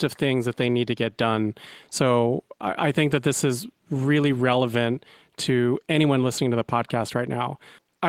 of things that they need to get done. So I, I think that this is really relevant to anyone listening to the podcast right now. I'd